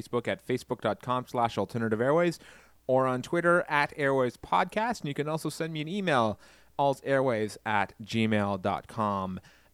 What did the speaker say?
Facebook at facebook.com slash alternative airwaves or on Twitter at Airwaves Podcast. And you can also send me an email, allsairways at gmail.com.